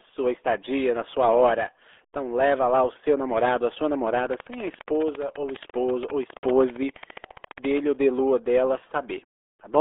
sua estadia, na sua hora. Então leva lá o seu namorado, a sua namorada, sem a esposa ou esposo ou esposa dele ou de lua dela saber, tá